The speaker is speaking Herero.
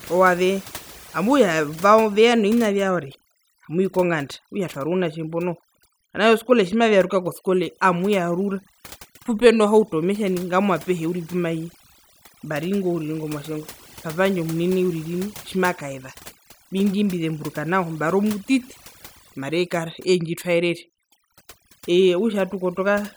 owo avee okutja ve veya novina vyao ari amwii konganda okutja twari ounatje mbo noho ovanatje woskole tjimaveyarurwa koskole amuyarura pupeno hautometja nai ngamwa apehe uriri pumayii mbari ngo uriri ingo mwatje ngo papa wandje omunene uriri nu tjimakaeva nu indji mbizemburuka nawa uriri mbari omutiti mara eekara eendji twaerere okutja aatukotoka